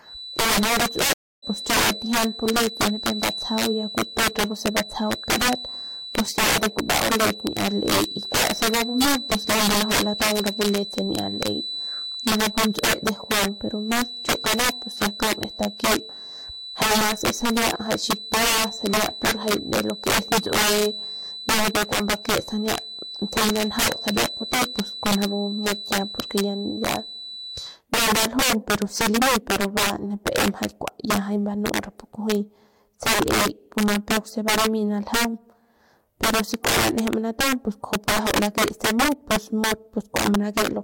y napu ngutsu'e pus chu ya tijian pu let ya nipep mbatsajau ya kutut rapu se batsajau karat pus ya es de kuba'au let ni'iat l'ey y kuase va bumang pus laju'u lataung rapu let se n'at l'ey de rapu ntsu'e de juaung pero mas chu karat pues mas kaung es takim jay mas es saria de chipia jay mas es pur saria de es ndutsue ya nipep kua mbake sania se mananjau saria kute pus con napu mut ya por que ya ndaljung pero si limy pero va jay nipep em jay kua mbanu'u em kunji se l'ey puma peuk peuk se va limy naljaung pero si kua lan'eje manataung pus kujupu laju lake y se mut pus mut pus kua manake lo